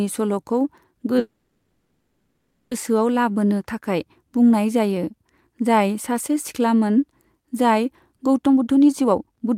सल'खौ गोसोआव लाबोनो थाखाय बुंनाय जायो, जाय सासे सिख्लामोन, जाय गौतम बुद्धनि जिउआव